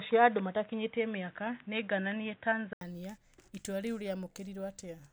cia andũ matakĩnyĩtie miaka nĩngananie Tathania, itũa rĩu rĩamukĩirwo atĩa.